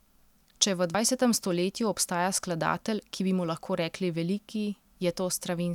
Če v dvajsetem stoletju obstaja skladatelj, ki bi mu lahko rekli veliki, je to Stravinski.